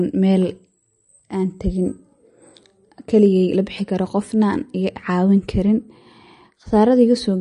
Mel an teegi keligey labixi, qofna an I caawini karin, qasaradi igaso